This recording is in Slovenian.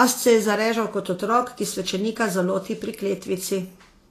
Bast se je zarežal kot otrok, ki svečenika zaloti pri kletvici.